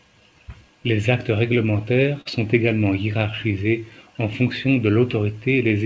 Les actes réglementaires sont également hiérarchisés en fonction de l'autorité les